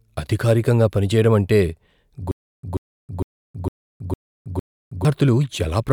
అధికారికంగా పనిచేయడం అంటే విద్యార్థులు ఎలా